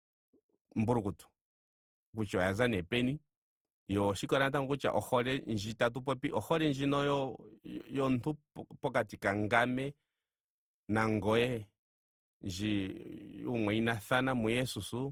mbulukutu. kutya oyaza nee peni. Yo oshiikwatelela natango kutya ohole ndji tatu popi ohole ndji ndjino yomuntu pokati kangame nangoye. ndji yuumwayinathana mu jesus